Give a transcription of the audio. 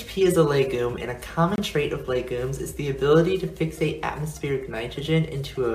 pea is a legume, and a common trait of legumes is the ability to fixate atmospheric nitrogen into